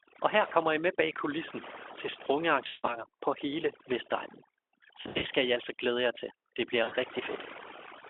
og her kommer I med bag kulissen til strungearrangementer på hele Vestegnen. Så det skal I altså glæde jer til. Det bliver rigtig fedt.